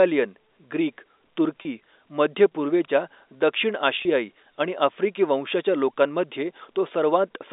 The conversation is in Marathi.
इटालियन, ग्रीक, तुर्की, मध्यपूर्वेच्या, दक्षिण आशियाई आणि आफ्रिकी वंशाच्या लोकांमध्ये तो सर्वांत